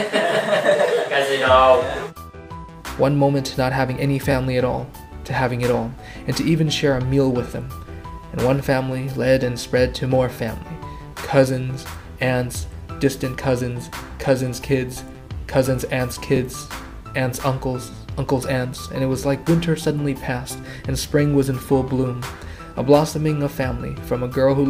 Because, One moment to not having any family at all, to having it all, and to even share a meal with them. And one family led and spread to more family cousins, aunts, distant cousins, cousins' kids, cousins' aunts' kids, aunts' uncles, uncles' aunts, and it was like winter suddenly passed and spring was in full bloom. A blossoming of family from a girl who